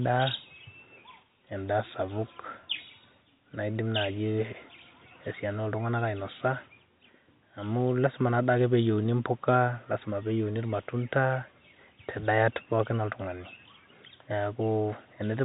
endaa, endaa sapuk naidim naji esiana oltung'anak ainosa amu lasima nadake peyieuni impuka lasima peyieuni irmatunda te diet pookin oltung'ani neeku enetipat